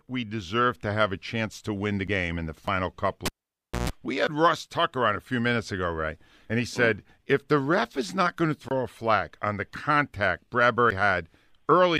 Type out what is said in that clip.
we deserved to have a chance to win the game in the final couple We had Ross Tucker on a few minutes ago, right? And he said, if the ref is not going to throw a flag on the contact Bradberry had early